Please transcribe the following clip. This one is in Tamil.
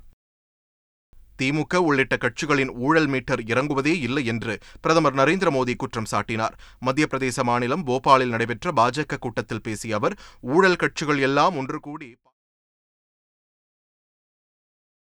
திமுக உள்ளிட்ட கட்சிகளின் ஊழல் மீட்டர் இறங்குவதே இல்லை என்று பிரதமர் நரேந்திர மோடி குற்றம் சாட்டினார் மத்திய பிரதேச மாநிலம் போபாலில் நடைபெற்ற பாஜக கூட்டத்தில் பேசிய அவர் ஊழல் கட்சிகள் எல்லாம் ஒன்று கூடி பாட்னாவில் கைகோர்த்திருப்பதாக குற்றம் சாட்டினார் திமுக